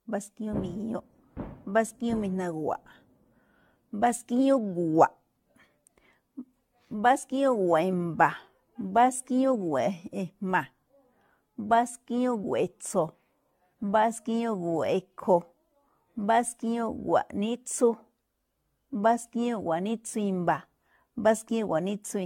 mbá skíñúꞌ migiñuꞌ, mbá skíñúꞌ mijna̱ gu̱wa̱ꞌ, mbá skíñúꞌ gu̱wa̱ꞌ, mbá skíñúꞌ gu̱wa̱ꞌ e̱mba̱, mbá skíñúꞌ gu̱wa̱ꞌ e̱jma̱, mbá skíñúꞌ gu̱wa̱ꞌ e̱tso̱, mbá skíñúꞌ gu̱wa̱ꞌ e̱kho̱, mbá skíñúꞌ gu̱wa̱ꞌ niꞌtsu, mbá skíñúꞌ gu̱wa̱ꞌ nítsu e̱mba̱, mbá skíñúꞌ gu̱wa̱ꞌ nítsu